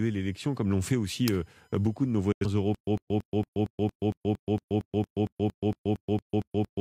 l'élection comme l'ont fait aussi euh, beaucoup de nos voisins européens,